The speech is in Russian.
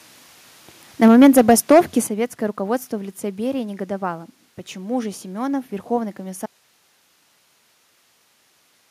На момент забастовки советское руководство в лице Берии негодовало. Почему же Семенов, верховный комиссар